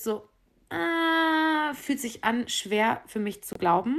so äh, fühlt sich an, schwer für mich zu glauben.